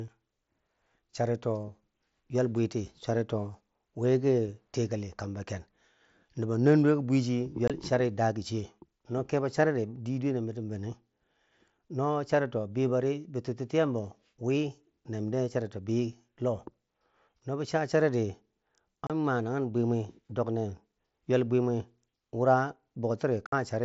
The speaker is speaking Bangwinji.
charito ywel bwiti charito wiki tikali kambo ken nobo nandu ki bwichi chari da ki chiye, no kebo chari di- di- diyenne nobo mani, no charito bibori, bitutti tiyembo wi nimre charito bi loh. no bo cha chari di an ma nanghen bwimwi dok nen ywel bwi mwi wura boutiri kanghe chari